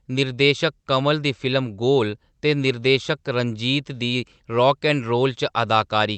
निर्देशक कमल दी film goal ते निर्देशक रंजीत दी रॉक ऐंड रोल च अदाकारी